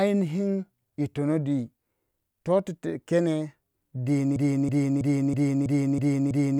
ainihi yi tano dwi to tu kene dini